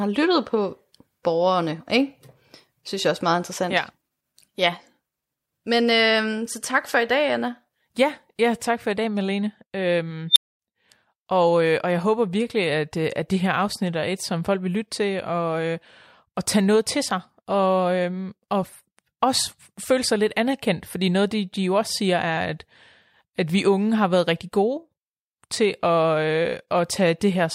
har lyttet på borgerne, ikke? Synes jeg også meget interessant. Ja. Ja. Men øh, så tak for i dag, Anna. Ja, ja, tak for i dag, Malene. Øhm, og, øh, og jeg håber virkelig, at, øh, at det her afsnit er et, som folk vil lytte til og, øh, og tage noget til sig, og, øhm, og også føle sig lidt anerkendt, fordi noget de, de jo også siger er, at, at vi unge har været rigtig gode til at, øh, at tage det her